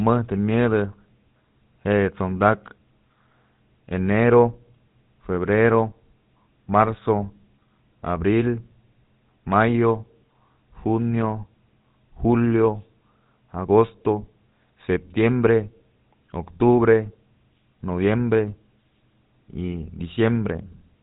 jumëjtë myëdë jue t'sondak, enero, febrero, marzo, abril, mayo, junio, julio, agosto, septiembre, octubre, noviembre y diciembre.